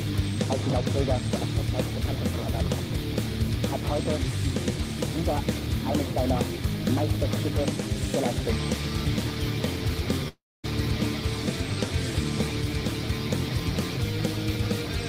als Überträger der erfolgreichsten Panzerkommandant hat heute wieder eines seiner Meisterstücke geleistet.